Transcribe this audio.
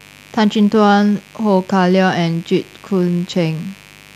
Tan Chin Tuan Ho Kah Leong and Jit Koon Ch'ng